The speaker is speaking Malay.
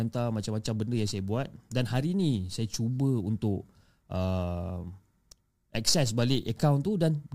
hantar, macam-macam benda yang saya buat dan hari ni saya cuba untuk uh, access balik account tu dan